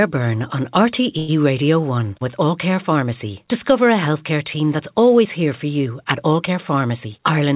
Byrne on RTE Radio 1 with All Care Pharmacy. Discover a healthcare team that's always here for you at All Care Pharmacy, Ireland's